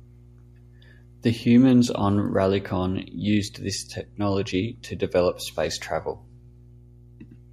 The humans on Raylicon used this technology to develop space travel.